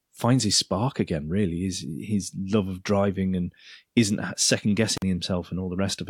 finds his spark again. Really, his his love of driving and isn't second guessing himself and all the rest of